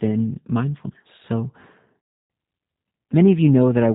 within mindfulness. So many of you know that I